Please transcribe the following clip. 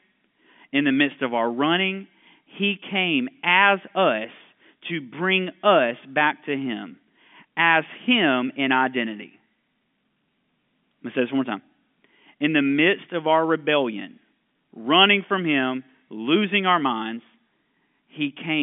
in the midst of our running, he came as us to bring us back to him, as him in identity. I'm going to say this one more time. In the midst of our rebellion, running from him, losing our minds, he came